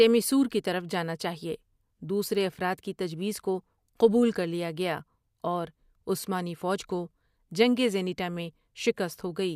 Temesvar کی طرف جانا چاہیے دوسرے افراد کی تجویز کو قبول کر لیا گیا اور عثمانی فوج کوجنگ زینٹامیں شکست ہو گئی۔